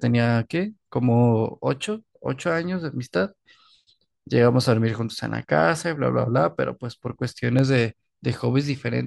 tenía, ¿qué? Como ocho, ocho años de amistad. Llegamos a dormir juntos en la casa y bla, bla, bla, pero pues por cuestiones de, de hobbies diferentes